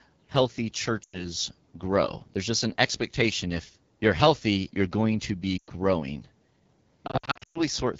healthy churches grow. There's just an expectation if you're healthy, you're going to be growing. Uh, how, how do we sort